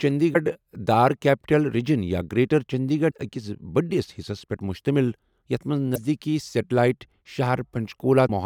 چٔنٛدی گَڑھ داركیپٹِل ریجن یا گرٛیٹَر چٔنٛدی گَڑُھ اكِس بڈِس حصس پیٹھ مٗشتمِل یَتھ منٛز نزدیٖکی سیٚٹَلایِٹ شَہر پنٛچکولہ